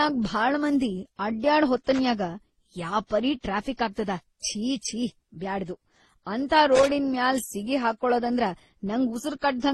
ಭಾಳ ಮಂದಿ ಅಡ್ಯಾಡ ಹೊತ್ತನ್ಯಾಗ ಯಾಪರಿ ಟ್ರಾಫಿಕ್‌ ಆಗ್ತದ ಛೀ, ಛೀ, ಬ್ಯಾಡದು. ಅಂಥಾ ರೋಡಿನ್‌ ಮ್ಯಾಲ್‌ ಸಿಗಿಹಾಕ್ಕೋಳದಂದ್ರ ನಂಗ್ ಉಸರ್‌ಗಟ್ಟದ್ಹಂಗ